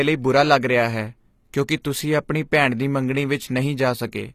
ਲਈ ਬੁਰਾ ਲੱਗ ਰਿਹਾ ਹੈ ਕਿਉਂਕਿ ਤੁਸੀਂ ਆਪਣੀ ਭੈਣ ਦੀ ਮੰਗਣੀ ਵਿੱਚ ਨਹੀਂ ਜਾ ਸਕੇ।